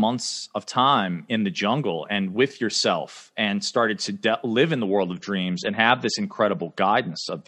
months of time in the jungle and with yourself and started to de- live in the world of dreams and have this incredible guidance of